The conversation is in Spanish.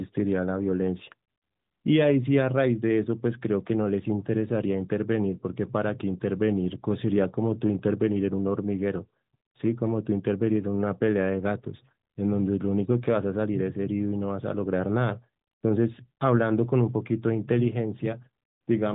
existiría la violencia. Y ahí sí, a raíz de eso, pues creo que no les interesaría intervenir, porque para qué intervenir, Co- sería como tú intervenir en un hormiguero, ¿sí? Como tú intervenir en una pelea de gatos, en donde lo único que vas a salir es herido y no vas a lograr nada. Entonces, hablando con un poquito de inteligencia, digamos,